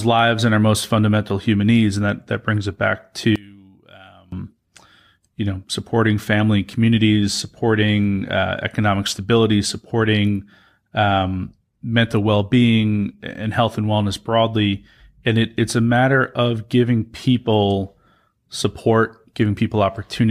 lives and our most fundamental human needs, and that that brings it back to um, you know supporting family and communities, supporting uh, economic stability, supporting um, mental well-being and health and wellness broadly. And it, it's a matter of giving people support, giving people opportunity,